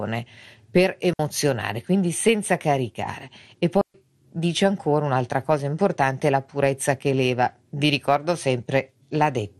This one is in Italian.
per emozionare, quindi senza caricare. E poi dice ancora un'altra cosa importante, la purezza che leva. Vi ricordo sempre, l'ha detto